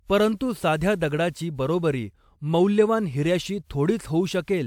परंतु साध्या दगडाची बरोबरी मौल्यवान हिर्याशी थोडीच होऊ शकेल